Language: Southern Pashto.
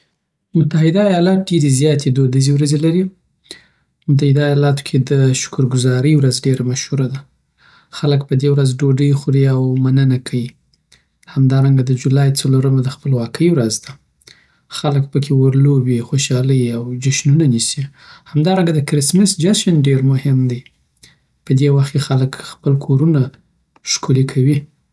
متحده ایالات ډیر زیاتی دودیزی ورځی لری متحده ایالاتو کې د شکرګزارۍ ورځ ډېره مشهوره ده. خلک په دې ورځ ډوډۍ خورې او مننه کوي. همدارنګه، د جولای څلورمه د خپلواکۍ ورځ ده. خلک پکې اور لوبی، خوشحالی او جشنونه نیسي. همدارنګه، د کرسمس جشن ډېر مهم دی. په دې وخت کې خلک خپل کورونه ښکلي کوي.